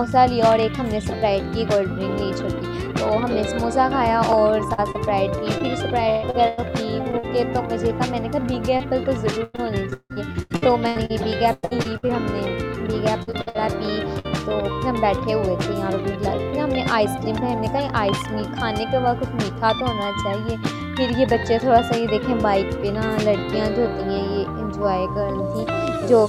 लिया और एक हमने स्प्राइट की कोल्ड ड्रिंक ली छोटी तो हमने समोसा खाया और साथ स्प्राइट की फिर स्प्राइट वगैरह पी घूम के तो मुझे था मैंने कहा बिग एप्पल तो ज़रूर होनी चाहिए तो मैंने ये बिग एप्पल ली फिर हमने बिग एप्पल वगैरह पी तो फिर हम बैठे हुए थे यहाँ पर फिर हमने आइसक्रीम फिर हमने कहा आइसक्रीम खाने के वक्त कुछ मीठा तो होना चाहिए फिर ये बच्चे थोड़ा सा ये देखें बाइक पे ना लड़कियाँ जो होती हैं ये इंजॉय कर वाली थी जो